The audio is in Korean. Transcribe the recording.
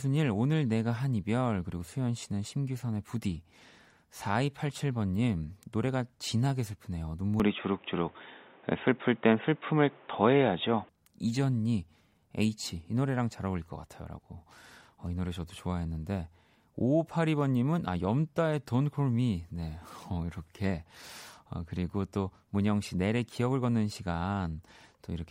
권순일, 오늘 내가 한 이별, 그리고 수현 씨는 심기선의 부디, 4287번님, 노래가 진하게 슬프네요. 눈물이 주룩주룩. 예, 슬플 땐 슬픔을 더해야죠. 이전니, H. 이 노래랑 잘 어울릴 것 같아요. 라고. 어, 이 노래 저도 좋아했는데, 5582번님은, 아, 염따의 Don't Call Me. 네. 어, 이렇게. 어, 그리고 또, 문영 씨, 내래 기억을 걷는 시간. 또 이렇게